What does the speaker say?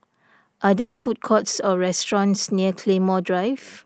are there food courts or restaurants near Claymore Drive